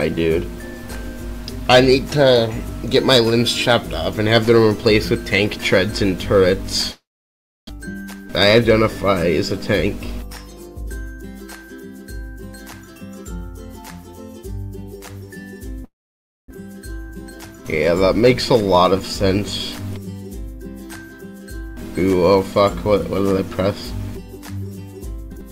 dude. I need to get my limbs chopped off and have them replaced with tank treads and turrets. I identify as a tank. Yeah, that makes a lot of sense. Ooh, oh fuck, what, what did I press?